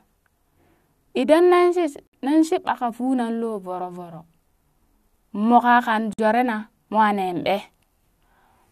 idan nan shi nan shi ɓaka fuunaa loo voro voro mo ka kan jwaare na mo nee ɓee?